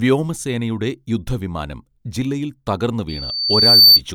വ്യോമസേനയുടെ യുദ്ധ വിമാനം ജില്ലയിൽ തകർന്ന് വീണ് ഒരാൾ മരിച്ചു